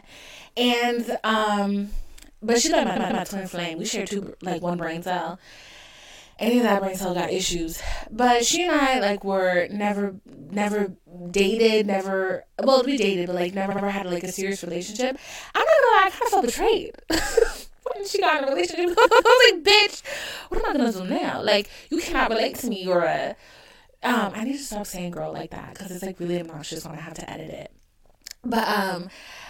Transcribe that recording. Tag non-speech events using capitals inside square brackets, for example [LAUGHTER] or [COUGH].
and um, but she's like my twin flame. We share two like one brain cell. And even that brain cell got issues. But she and I like were never never dated, never well to be dated, but like never had like a serious relationship. I'm not gonna lie, I kinda felt betrayed. [LAUGHS] and she got in a relationship. [LAUGHS] I was like, bitch, what am I gonna do now? Like, you cannot relate to me. You're a um, I need to stop saying girl like that because it's like really obnoxious when I have to edit it. But um